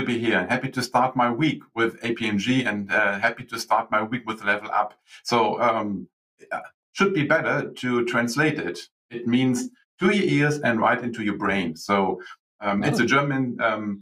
be here. Happy to start my week with APMG and uh, happy to start my week with Level Up. So, um, uh, should be better to translate it. It means to your ears and right into your brain. So, um, oh. it's a oh. German um,